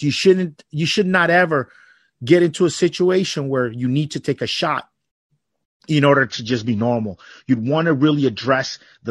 You shouldn't. You should not ever get into a situation where you need to take a shot in order to just be normal. You'd want to really address the